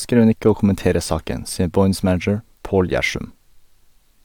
ønsker hun ikke å kommentere saken, sier Boines manager Pål Gjersum.